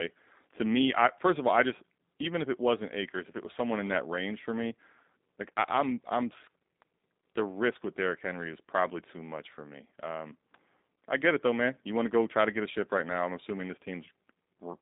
To me, I first of all, I just even if it wasn't Acres, if it was someone in that range for me, like I, am I'm, I'm the risk with Derrick Henry is probably too much for me. Um, I get it though, man. You want to go try to get a ship right now. I'm assuming this team's